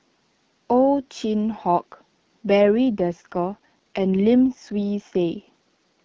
Ow Chin Hock Barry Desker and Lim Swee Say